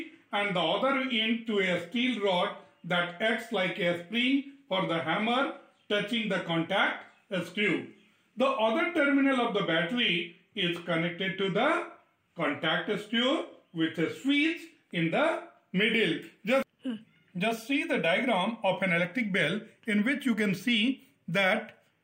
and the other end to a steel rod that acts like a spring for the hammer touching the contact screw. The other terminal of the battery is connected to the contact screw with a switch in the middle. Just, just see the diagram of an electric bell in which you can see that